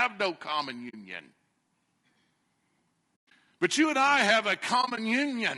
have no common union. But you and I have a common union.